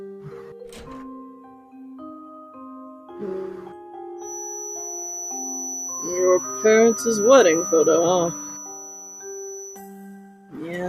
parents' wedding photo, huh? Yeah,